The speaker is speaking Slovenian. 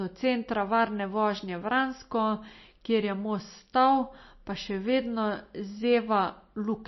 do Centra varne vožnje Vransko, kjer je most stal, pa še vedno zeva luknja.